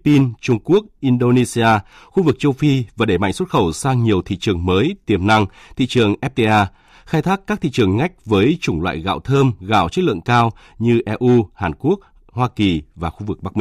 Philippines, Trung Quốc, Indonesia, khu vực châu Phi và đẩy mạnh xuất khẩu sang nhiều thị trường mới tiềm năng, thị trường FTA, khai thác các thị trường ngách với chủng loại gạo thơm, gạo chất lượng cao như EU, Hàn Quốc, Hoa Kỳ và khu vực Bắc